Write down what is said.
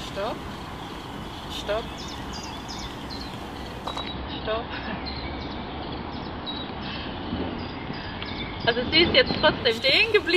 Stopp, stopp, stopp. Also sie ist jetzt trotzdem stehen